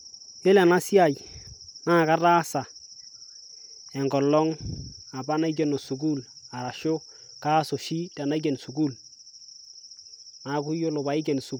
Iyiolo ena siai naake ataasa enkolong' apa naikeno sukuul arashu kaas oshi tenaiken sukuul, naaku iyiolo paiken